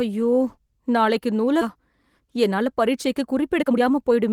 ஐயோ நாளைக்கு நூலகம் என்னால பரீட்சைக்குக் குறிப்பு எடுக்க முடியாம போயிடுமே...